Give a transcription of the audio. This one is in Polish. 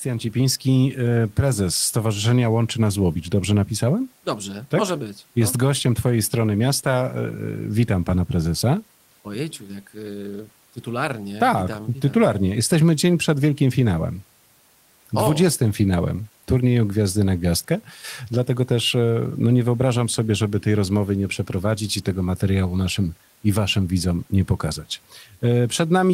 Cipiński, e, prezes Stowarzyszenia Łączy na Złowicz. Dobrze napisałem? Dobrze, tak? może być. Jest no. gościem twojej strony miasta. E, witam pana prezesa. Ojejciu, jak e, tytularnie. Tak, witam, witam. tytularnie. Jesteśmy dzień przed wielkim finałem. 20 finałem turnieju Gwiazdy na Gwiazdkę. Dlatego też e, no, nie wyobrażam sobie, żeby tej rozmowy nie przeprowadzić i tego materiału naszym i waszym widzom nie pokazać. E, przed nami